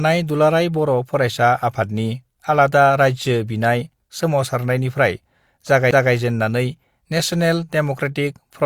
थानाय दुलाराय बर फरायसा आफादनि आलादा राज्यो बिनाय सोमासारनायनिफ्राय जागायजेननानै नेस नेल देम क्रेटिक